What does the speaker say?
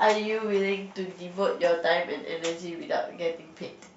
are you willing to devote your time and energy without getting paid